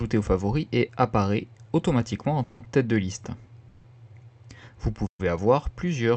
ajouté aux favoris et apparaît automatiquement en tête de liste. Vous pouvez avoir plusieurs